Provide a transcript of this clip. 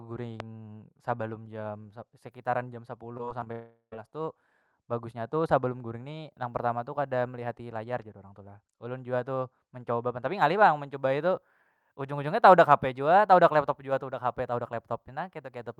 guring sabalum jam sa sekitaran jam sapuluh sampai walas tu bagusnya tu sabalum guring ni nang pertama tu kada melihat'i layar jar orang tu lah ulun jua tu mencoba bentar ngalih pang mencubai tu ujung- ujung nya taudak hp jua taudak laptop jua tu taudak hp taudak laptop tu na ketu- ketu